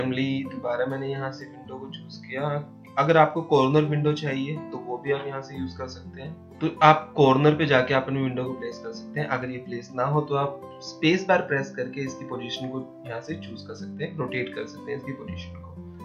family दोबारा मैंने यहाँ से विंडो को चूज किया अगर आपको कॉर्नर विंडो चाहिए तो वो भी आप यहाँ से यूज कर सकते हैं तो आप कॉर्नर पे जाके अपनी विंडो को प्लेस कर सकते हैं अगर ये प्लेस ना हो तो आप स्पेस बार प्रेस करके इसकी पोजीशन को यहाँ से चूज कर सकते हैं रोटेट कर सकते हैं इसकी पोजीशन को